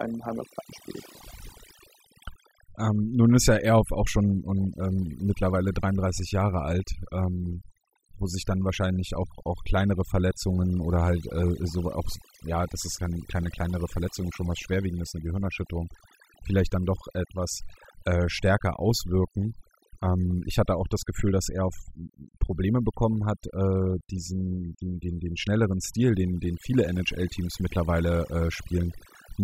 Heimatverein spielt. Ähm, nun ist ja Erhoff auch schon und, ähm, mittlerweile 33 Jahre alt. Ähm, wo sich dann wahrscheinlich auch auch kleinere Verletzungen oder halt äh, so auch ja, das ist dann kleine kleinere Verletzung schon was schwerwiegendes, eine Gehirnerschütterung vielleicht dann doch etwas äh, stärker auswirken. Ähm, ich hatte auch das Gefühl, dass er auf Probleme bekommen hat, äh, diesen den den den schnelleren Stil, den den viele NHL-Teams mittlerweile äh, spielen,